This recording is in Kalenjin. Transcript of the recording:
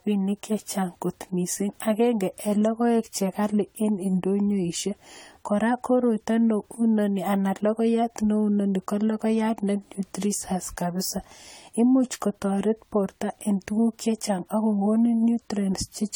rabinik chechang kot misingakenge en logoek chekali en ndonyoishiek koraa kokoroito Ku inoni anan ko logoiyat ne nutritious imuche kotaret borta en tuguk chechang akokonin nutrients Che